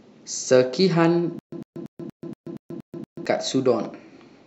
Sekihan Katsudon